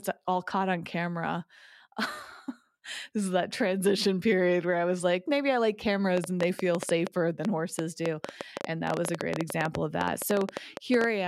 all caught on camera. this is that transition period where I was like, maybe I like cameras and they feel safer than horses do. And that was a great example of that. So here I